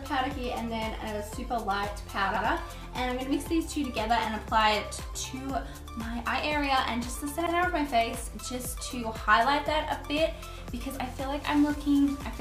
powder here and then a super light powder. And I'm going to mix these two together and apply it to my eye area and just the center of my face just to highlight that a bit because I feel like I'm looking, I feel